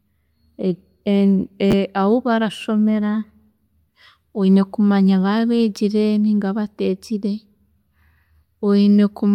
ahu barashomera, oyine kumanya yaaba begire ninga bateegire, oyine